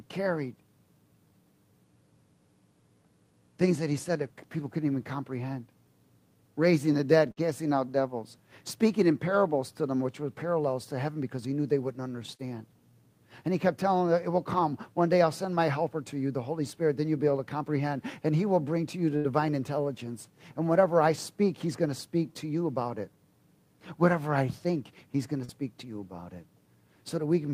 carried. Things that he said that people couldn't even comprehend. Raising the dead, casting out devils, speaking in parables to them, which were parallels to heaven because he knew they wouldn't understand. And he kept telling them, It will come. One day I'll send my helper to you, the Holy Spirit. Then you'll be able to comprehend. And he will bring to you the divine intelligence. And whatever I speak, he's going to speak to you about it. Whatever I think, he's going to speak to you about it. So that we can